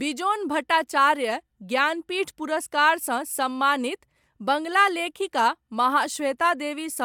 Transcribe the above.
बिजोन भट्टाचार्य, ज्ञानपीठ पुरस्कारसँ सम्मानित, बङ्गाला लेखिका, महाश्वेता देवीसँ